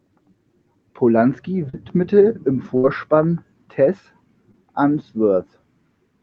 Polanski widmete im Vorspann "Tess" Unsworth.